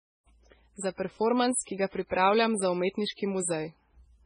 Za performans, ki ga pripravljam za umetniški muzej.